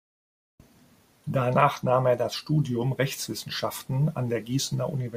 Danach nahm er das Studium Rechtswissenschaften an der Gießener